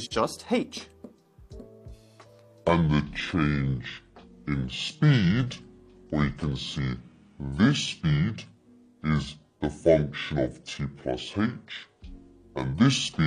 just h. And the change in speed, where you can see this speed is the function of t plus h, and this